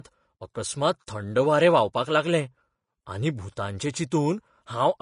अकस्मात थंड वारें व्हांवपाक लागलें आनी भुतांचें चिंतून हांव